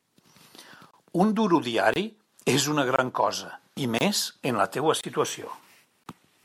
Un duro diari és una gran cosa, i més en la teua situació.